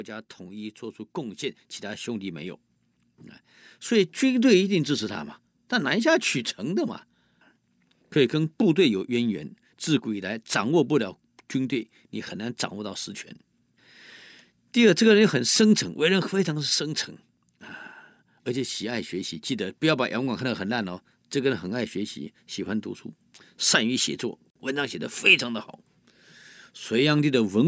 家统一做出贡献，其他兄弟没有，啊，所以军队一定支持他嘛。但南下取城的嘛，可以跟部队有渊源。自古以来，掌握不了军队，你很难掌握到实权。第二，这个人很深沉，为人非常深沉。而且喜爱学习，记得不要把杨广看得很烂哦。这个人很爱学习，喜欢读书，善于写作，文章写得非常的好。隋炀帝的文